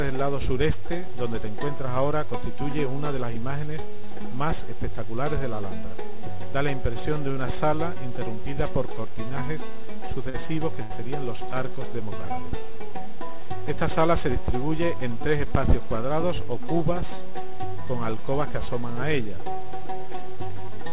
desde el lado sureste, donde te encuentras ahora, constituye una de las imágenes más espectaculares de la Alhambra. Da la impresión de una sala interrumpida por cortinajes sucesivos que serían los arcos de Esta sala se distribuye en tres espacios cuadrados o cubas con alcobas que asoman a ella.